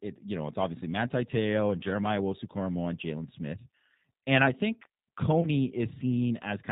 it, you know, it's obviously Manti Te'o and Jeremiah Owusu and Jaylon Smith. And I think Coney is seen as